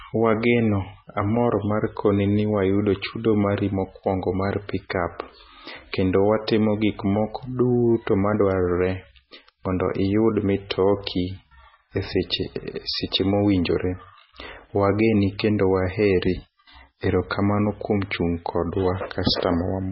wageno, amor mar koni ni wayudo chudo mari mokwongo mar pikap, kendo watimo gik moko duto madwarore, mondo iyud mitoko e seche seche mowinjore. Wageni kendo waheri, erokamano kuom chung kodwa customer wa